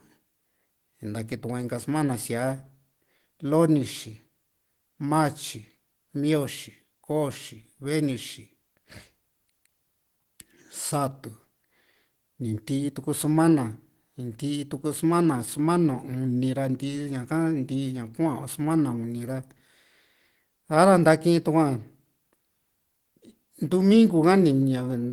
ni ntaakitua inka sumana siaa lonixi matyi mioxi koxi, venixi, satu nii ntii tuku sumana nii ntii tu sumana susumana uni ra ni ntii ña kuaa sumana uni ra ha´ra ntakituaa ndumingu ka ni